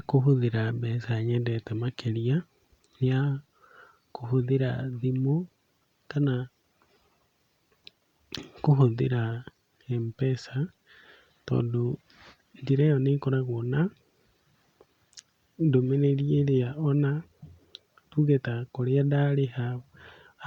kũhũthĩra mbeca nyendete makĩria nĩ ya kũhũthĩra thimũ kana kũhũthĩra Mpesa, tondũ njĩra ĩyo nĩĩkoragwo na ndũmĩrĩri ĩrĩa ona tuge ta kũrĩa ndarĩha